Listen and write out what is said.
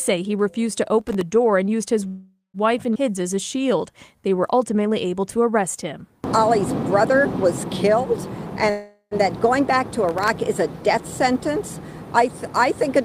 say he refused to open the door and used his wife and kids as a shield. They were ultimately able to arrest him. Ali's brother was killed, and that going back to Iraq is a death sentence. I, th I think a